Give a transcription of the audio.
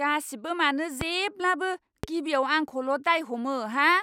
गासिबो मानो जेब्लाबो गिबियाव आंखौल' दाय हमो हा?